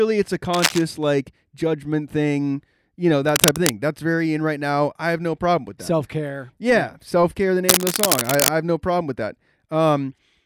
it's a conscious like judgment thing, you know, that type of thing. That's very in right now. I have no problem with that. Self-care. Yeah, self-care the name of the song. I, I have no problem with that. Um